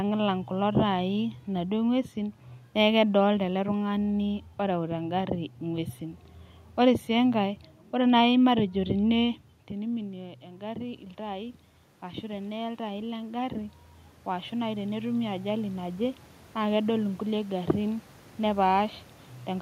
kilangita kulo taai. inaduoo nguesin neku kedolita ele tungani oreuta egari nguesin ore siie enkae ore naai natejo teneiminie egari iltaai ashu teneye iltaai legari ashu naaji teneitumia ajali naje naa kedol nkulie garin nepaash.